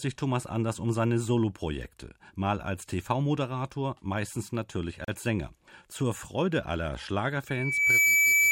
sich Thomas Anders um seine Soloprojekte, mal als TV-Moderator, meistens natürlich als Sänger. Zur Freude aller Schlagerfans präsentiert er